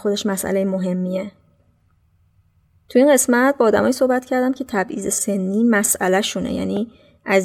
خودش مسئله مهمیه تو این قسمت با آدمای صحبت کردم که تبعیض سنی مسئله شونه یعنی